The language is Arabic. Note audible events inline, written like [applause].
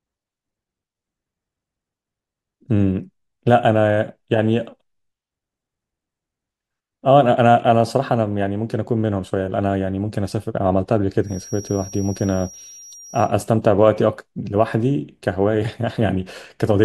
امم لا انا يعني اه انا انا انا صراحه انا يعني ممكن اكون منهم شويه انا يعني ممكن اسافر أنا عملتها قبل كده يعني سافرت لوحدي ممكن أ- استمتع بوقتي أك... لوحدي كهوايه [laughs] يعني كتقضيه